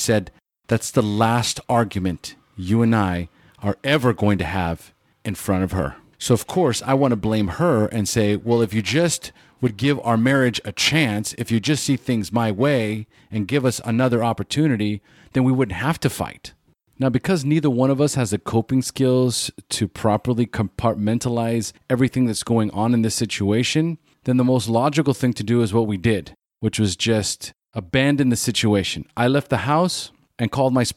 said that's the last argument you and i are ever going to have in front of her so of course i want to blame her and say well if you just would give our marriage a chance if you just see things my way and give us another opportunity then we wouldn't have to fight now, because neither one of us has the coping skills to properly compartmentalize everything that's going on in this situation, then the most logical thing to do is what we did, which was just abandon the situation. I left the house and called my